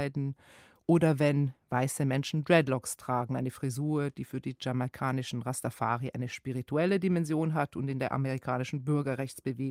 oder wenn weiße Menschen Dreadlocks tragen, eine Frisur, die für die jamaikanischen Rastafari eine spirituelle Dimension hat und in der amerikanischen Bürgerrechtsbewegung